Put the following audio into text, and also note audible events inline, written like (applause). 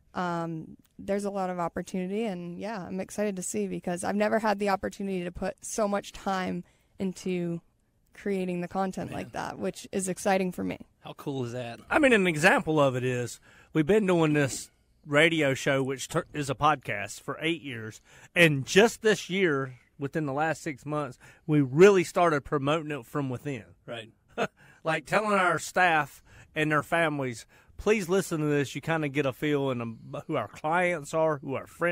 um, there's a lot of opportunity. And yeah, I'm excited to see because I've never had the opportunity to put so much time into creating the content Man. like that, which is exciting for me. How cool is that? I mean, an example of it is we've been doing this radio show, which ter- is a podcast, for eight years. And just this year, within the last six months, we really started promoting it from within. Right. (laughs) like telling our staff and their families, please listen to this. You kind of get a feel and who our clients are, who our friends